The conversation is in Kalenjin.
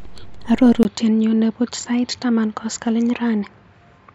Arorutienyu nepuch sait taman koskoliny rani?